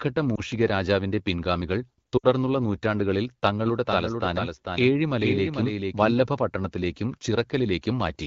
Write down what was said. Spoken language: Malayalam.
മൂഷിക രാജാവിൻ്റെ പിൻഗാമികൾ തുടർന്നുള്ള നൂറ്റാണ്ടുകളിൽ തങ്ങളുടെ തലസ്ഥാനം ഏഴിമലയിലേക്കും, വലഭപട്ടണത്തിലേക്കും ചിറക്കലിലേക്കും മാറ്റി.